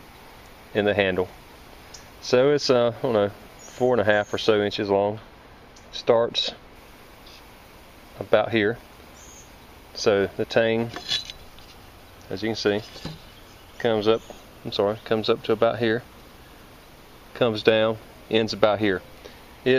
in the handle. So it's, uh, I don't know, four and a half or so inches long. Starts about here. So the tang, as you can see, comes up, I'm sorry, comes up to about here, comes down, ends about here.